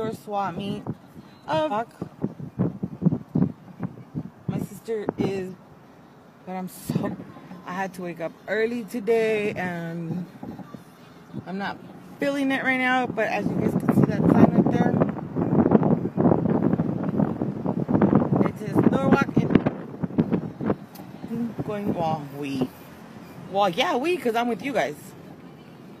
swap meet of My sister is but I'm so I had to wake up early today, and I'm not feeling it right now, but as you guys can see, that sign leaving, going, well, we, well, yeah, we, because I'm with you guys.